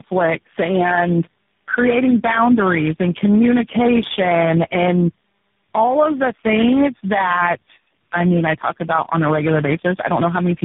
conflicts and creating boundaries and communication and all of the things that I mean, I talk about on a regular basis. I don't know how many